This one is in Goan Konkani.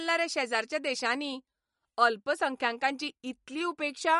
रे शेजराच्या देशांनी? अल्पसंख्यांकांची इतली उपेक्षा?